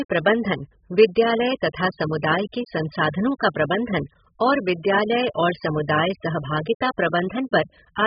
प्रबंधन, विद्यालय तथा समुदाय के संसाधनों का प्रबंधन और विद्यालय और समुदाय सहभागिता प्रबन्धन पर